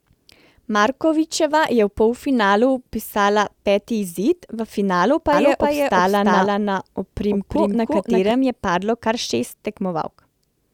Markovičeva je v polfinalu vpisala peti izid, v finalu pa je obstala na oprimku, na katerem je padlo kar šest tekmovalk.